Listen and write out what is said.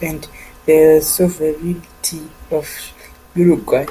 and the sovereignty of Uruguay.